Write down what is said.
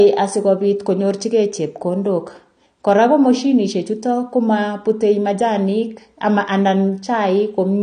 asikobit konyorchigei chepkondok kora ko moshinishechuto komaputei majani anan chaik komye